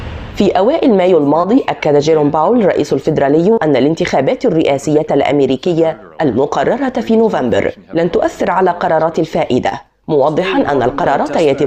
في أوائل مايو الماضي أكد جيروم باول رئيس الفيدرالي أن الانتخابات الرئاسية الأمريكية المقررة في نوفمبر لن تؤثر على قرارات الفائدة موضحا أن القرارات يتم